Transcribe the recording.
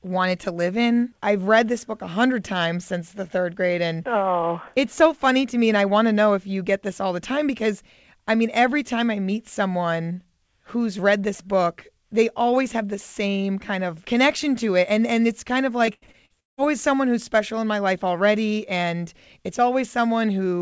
wanted to live in. I've read this book a hundred times since the third grade, and oh. it's so funny to me. And I want to know if you get this all the time because, I mean, every time I meet someone who's read this book, they always have the same kind of connection to it, and and it's kind of like it's always someone who's special in my life already, and it's always someone who